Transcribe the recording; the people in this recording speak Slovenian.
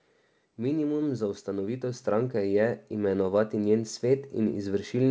Minimum za ustanovitev stranke je imenovati njen svet in izvršilni